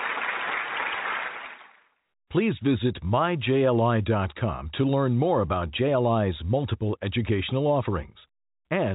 Please visit myjli.com to learn more about JLI's multiple educational offerings and